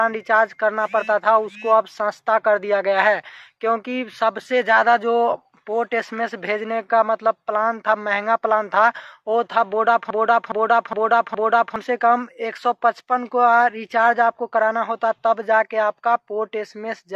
plan recharge करना पड़ता था उसको अब सस्ता कर दिया गया है क्योंकि सबसे ज़्यादा जो पोर्ट एसएमएस भेजने का मतलब प्लान था महंगा प्लान था वो था वोडाफोन से कम 155 को रिचार्ज आपको कराना होता तब जाके आपका पोर्ट एसएमएस